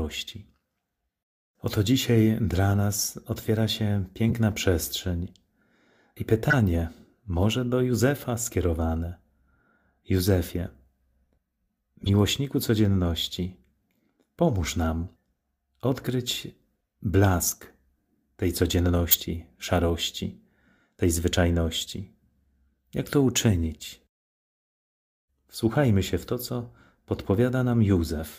szarości. Oto dzisiaj dla nas otwiera się piękna przestrzeń i pytanie, może do Józefa skierowane. Józefie, miłośniku codzienności, pomóż nam odkryć blask tej codzienności, szarości, tej zwyczajności. Jak to uczynić? Wsłuchajmy się w to, co podpowiada nam Józef.